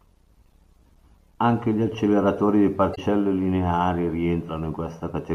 Anche gli acceleratori di particelle lineari rientrano in questa